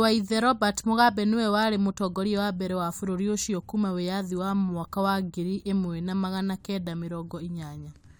wa ithe, Robert Mugabe, nĩwe warĩ mũtongoria wa mbere wa bũrũri ũcio kuuma wĩyathi wa mwaka wa ngiri ĩmwe na magana kenda mĩrongo inyanya.